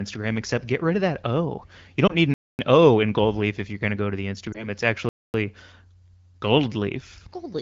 Instagram, except get rid of that O. You don't need an O in Gold Leaf if you're gonna go to the Instagram. It's actually Gold Leaf. Gold